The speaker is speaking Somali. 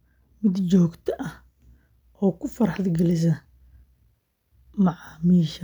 mid joogto ah oo ku farxad gelisa macaamiisha.